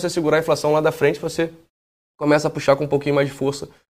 você segurar a inflação lá da frente, você começa a puxar com um pouquinho mais de força